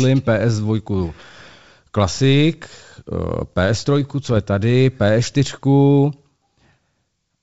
PS2 Classic, eh, PS3, co je tady, PS4, eh,